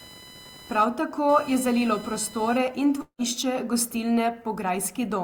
Prav tako je zalilo prostore in dvorišče gostilne Pograjski